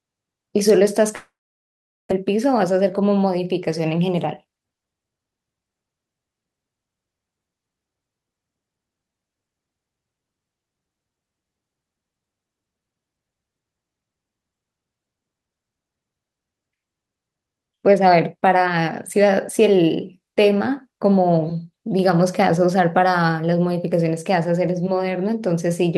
Y solo estás el piso, o vas a hacer como modificación en general. Pues a ver, para si, la- si el tema, como digamos que vas a usar para las modificaciones que vas a hacer es moderno, entonces sí, yo